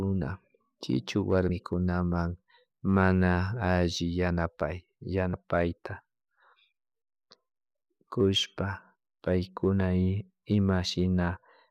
chichu warmikunaman mana alli yanapay yanapayta kushpa paykuna ima shina